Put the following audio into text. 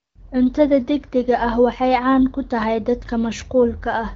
Cuntada degdega ah waxay caan ku tahay dadka mashquulka ah.